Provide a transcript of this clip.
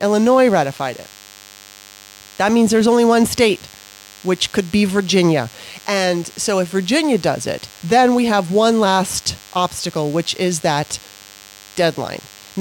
Illinois ratified it. That means there's only one state which could be Virginia. And so if Virginia does it, then we have one last obstacle, which is that deadline.